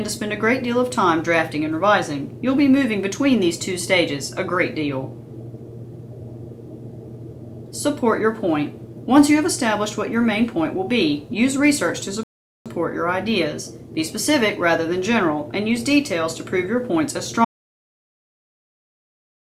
to spend a great deal of time drafting and revising. You'll be moving between these two stages a great deal. Support your point. Once you have established what your main point will be, use research to support your ideas. Be specific rather than general, and use details to prove your points as strongly